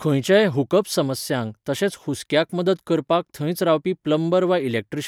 खंयच्याय हुकअप समस्यांक तशेंच हुस्क्याक मदत करपाक थंयच रावपी प्लंबर वा इलेक्ट्रीशियन